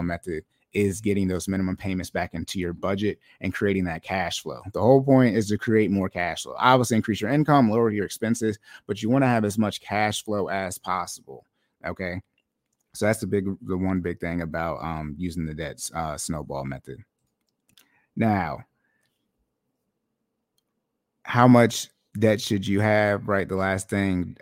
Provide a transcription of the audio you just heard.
method is getting those minimum payments back into your budget and creating that cash flow. The whole point is to create more cash flow. Obviously, increase your income, lower your expenses, but you want to have as much cash flow as possible. Okay. So that's the big, the one big thing about um, using the debt uh, snowball method. Now, how much debt should you have? Right. The last thing,